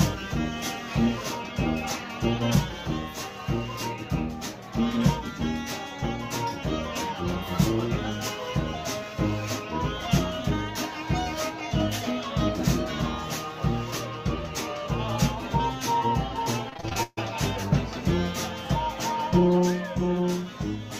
Thank you.